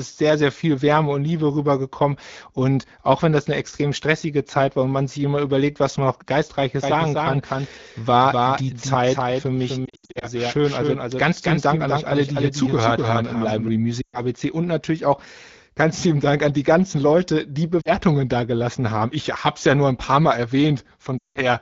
ist sehr, sehr viel Wärme und Liebe rübergekommen. Und auch wenn das eine extrem stressige Zeit war und man sich immer überlegt, was man noch Geistreiches sagen kann, war die Zeit für mich sehr schön. Also ganz lieben Dank an euch alle, die hier zugehört haben im Library Music ABC und natürlich auch Ganz lieben Dank an die ganzen Leute, die Bewertungen da gelassen haben. Ich hab's ja nur ein paar Mal erwähnt. Von daher